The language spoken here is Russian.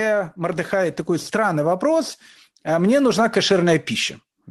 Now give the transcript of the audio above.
тебе, Мордыхай, такой странный вопрос – а мне нужна кошерная пища.